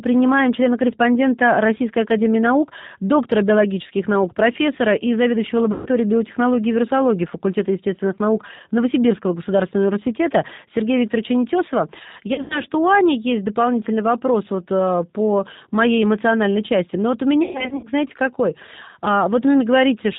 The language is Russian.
принимаем члена-корреспондента Российской академии наук, доктора биологических наук, профессора и заведующего лабораторией биотехнологии и вирусологии факультета естественных наук Новосибирского государственного университета Сергея Викторовича Нетесова. Я знаю, что у Ани есть дополнительный вопрос вот, э, по моей эмоциональной части, но вот у меня возник, знаете, какой? А, вот вы мне говорите,